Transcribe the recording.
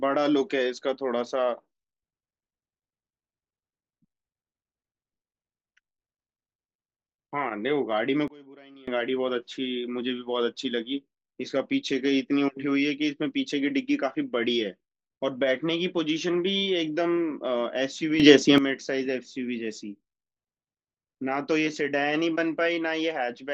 बड़ा लुक है इसका थोड़ा सा हाँ देखो गाड़ी में कोई बुराई नहीं है गाड़ी बहुत अच्छी मुझे भी बहुत अच्छी लगी इसका पीछे की इतनी उठी हुई है कि इसमें पीछे की डिग्गी काफी बड़ी है और बैठने की पोजीशन भी एकदम एसयूवी जैसी है मिड साइज एसयूवी जैसी ना तो ये सेडान ही बन पाई ना ये हैचबैक